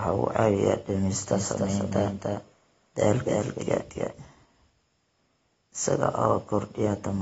waxa uu caawiyaa dhimista saamaynta daalka jidhka isaga oo kordhiya